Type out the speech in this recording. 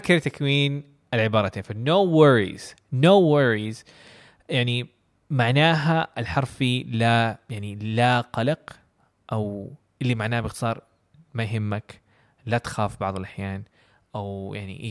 هكر تكوين العبارتين فنو وريز نو وريز يعني معناها الحرفي لا يعني لا قلق او اللي معناه باختصار ما يهمك لا تخاف بعض الاحيان او يعني